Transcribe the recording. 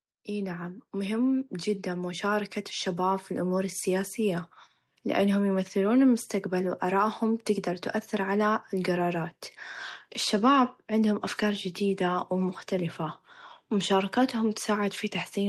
إي نعم مهم چدا مشاركه الشباب في الأمور السيايسه لأنهم يمثلون المستقبل و آرائهم تقدر تأثر على القرارات الشباب عندهم أفكار چديده و مختلفه و مشاركتهم تساعد في تحسين